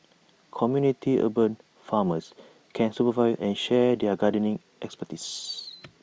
community 'urban farmers' can supervise and share their gardening expertise